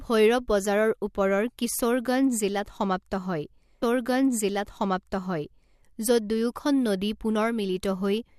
ভৈৰব বজাৰৰ ওপৰৰ কিশোৰগঞ্জ জিলাত সমাপ্ত হয়, য'ত দুয়োখন নদী পুনৰ মিলিত হৈ